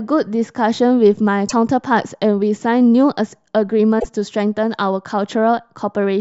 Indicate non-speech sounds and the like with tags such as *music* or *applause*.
good discussion with my counterparts and we signed new *unintelligible* agreements to strengthen our cultural cooperation